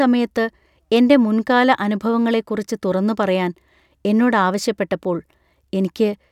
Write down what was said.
സമയത്ത് എന്‍റെ മുൻകാല അനുഭവങ്ങളെക്കുറിച്ച് തുറന്നുപറയാൻ എന്നോട് ആവശ്യപ്പെട്ടപ്പോൾ എനിക്ക്